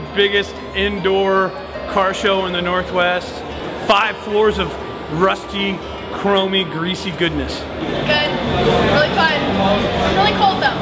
biggest indoor car show in the Northwest. Five floors of rusty chromy, greasy goodness. Good. Really fun. Really cold though.